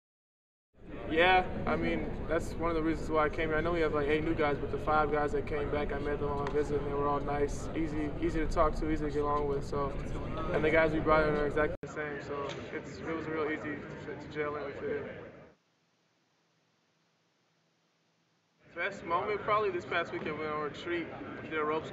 Yeah, I mean that's one of the reasons why I came here. I know we have like eight new guys, but the five guys that came back, I met them on a visit, and they were all nice, easy, easy to talk to, easy to get along with. So, and the guys we brought in are exactly the same. So it's it was real easy to, fit, to gel in and fit in. Best moment probably this past weekend we went on a retreat, did a ropes